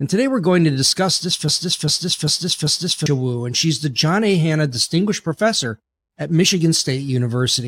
And today we're going to discuss this Wu, and she's the John A. Hannah Distinguished Professor at Michigan State University.